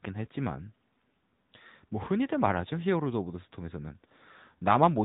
했지만 뭐 흔히들 말하죠 히어로즈 오브 더 스톰에서는 나만